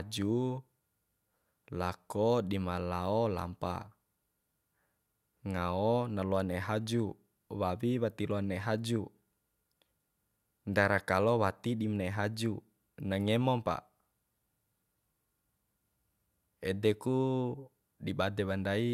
haju lako dima lao lampa ngao na loa ne'e haju wawi wati loan ne'e haju ndara kalo wati dim ne'e haju na ngemo mpa ede ku di bade ba ndai